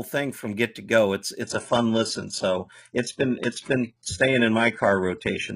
thing from get to go. It's it's a fun listen, so it's been it's been staying in my car rotation,